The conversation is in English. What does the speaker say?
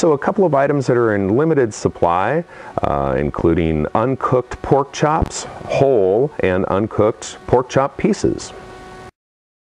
a couple of items that are in limited supply, uh, including uncooked pork chops, whole, and uncooked pork chop pieces.